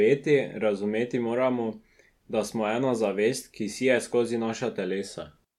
živeti, razumeti moramo, da smo ena zavest, ki sije skozi naša telesa.